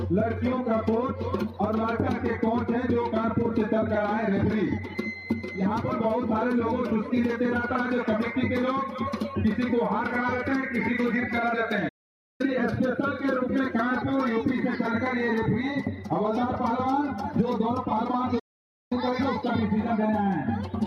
लड़कियों का कोच और लड़का के कोच है जो कानपुर से चलकर आए रेफरी यहाँ पर बहुत सारे लोगों सुस्ती देते रहता है जो कमेटी के लोग किसी को हार करा देते हैं किसी को जीत करा देते इसलिए स्पेशल के रूप में कानपुर यूपी से चलकर ये रेफरी हवलदार पहलवान जो दोनों पहलवान जो करेंगे उसका डिसीजन देना